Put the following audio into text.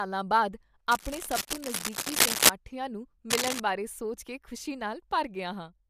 ਸਾਲਾਂ ਬਾਅਦ ਆਪਣੇ ਸਭ ਤੋਂ ਨਜ਼ਦੀਕੀ ਸਹਿਪਾਠੀਆਂ ਨੂੰ ਮਿਲਣ ਬਾਰੇ ਸੋਚ ਕੇ ਖੁਸ਼ੀ ਨਾਲ ਭਰ ਗਿਆ ਹਾਂ।